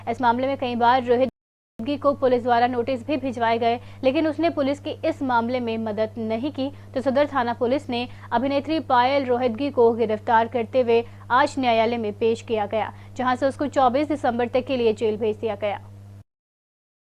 इस मामले में कई बार रोहितगी को पुलिस द्वारा नोटिस भी भिजवाए गए लेकिन उसने पुलिस की इस मामले में मदद नहीं की तो सदर थाना पुलिस ने अभिनेत्री पायल रोहितगी को गिरफ्तार करते हुए आज न्यायालय में पेश किया गया जहाँ से उसको चौबीस दिसंबर तक के लिए जेल भेज दिया गया